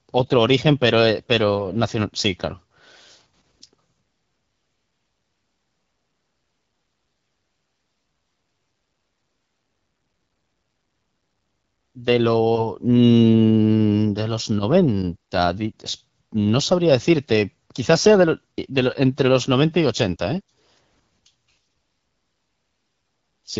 otro origen, pero, eh, pero nacional, sí, claro. De lo, mm, de los 90. di- es- no sabría decirte, quizás sea de lo- de lo- entre los 90 y 80, ¿eh? Si